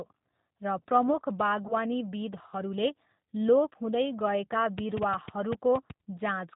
र प्रमुख बागवानीविद्हरूले लोप हुँदै गएका बिरुवाहरूको जाँच